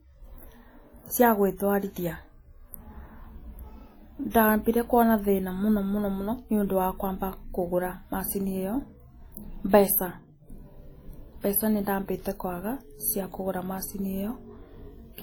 cia gwĩtwarithia, ndambire kuona thĩna mũno nĩ ũndũ wa kũgũra macini ĩyo. Mbeca, mbeca nĩ ndambĩte kũaga cia kũgũra macini ĩyo, nĩgetha